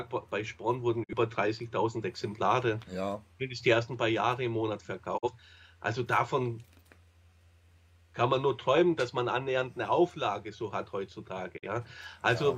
bei Sporn wurden über 30.000 Exemplare, ja. die ersten paar Jahre im Monat verkauft. Also davon kann man nur träumen, dass man annähernd eine Auflage so hat heutzutage. Ja? Also